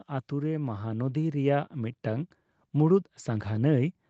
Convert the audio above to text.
ᱟᱛᱳᱨᱮ ᱢᱚᱦᱟᱱᱚᱫᱤ ᱨᱮᱭᱟᱜ ᱢᱤᱫᱴᱟᱝ ᱢᱩᱬᱩᱫ ᱥᱟᱸᱜᱷᱟ ᱱᱟᱹᱭ